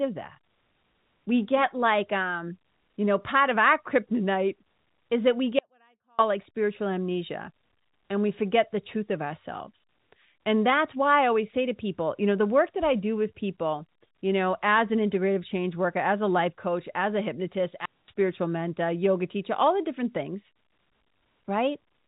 of that. We get like um, you know, part of our kryptonite is that we get call like spiritual amnesia and we forget the truth of ourselves. And that's why I always say to people, you know, the work that I do with people you know, as an integrative change worker, as a life coach, as a hypnotist, spiritual mentor, yoga teacher, all the different things, right?